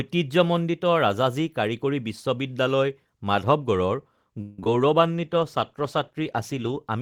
ঐতিহ্যমণ্ডিত ৰাজাজী কাৰিকৰী বিশ্ববিদ্যালয় মাধৱগঢ়ৰ গৌৰৱাম্বিত ছাত্ৰছাত্ৰী আছিলো